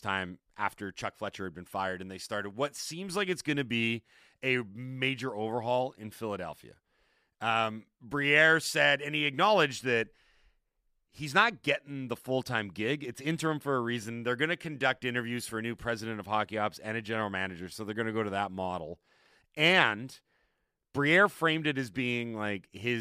time after Chuck Fletcher had been fired, and they started what seems like it's going to be a major overhaul in Philadelphia. Um, Briere said, and he acknowledged that he's not getting the full time gig. It's interim for a reason. They're going to conduct interviews for a new president of hockey ops and a general manager, so they're going to go to that model. And Briere framed it as being like his